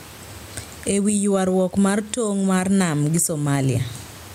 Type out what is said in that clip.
E wi ywaruok mar tong ' mar nam gi Somalia,